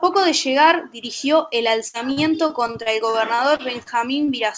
poco de llegar dirigió el alzamiento contra el gobernador Benjamín